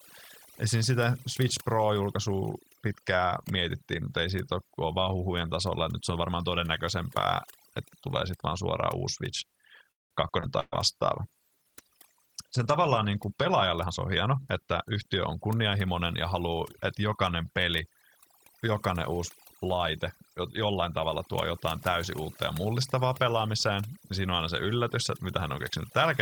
Esim. sitä Switch Pro-julkaisua pitkään mietittiin, mutta ei siitä ole, ole vaan huhujen tasolla. Nyt se on varmaan todennäköisempää, että tulee sitten vaan suoraan uusi Switch 2 tai vastaava. Sen tavallaan niin kuin pelaajallehan se on hieno, että yhtiö on kunnianhimoinen ja haluaa, että jokainen peli, jokainen uusi laite jollain tavalla tuo jotain täysin uutta ja mullistavaa pelaamiseen, siinä on aina se yllätys, että mitä hän on keksinyt tällä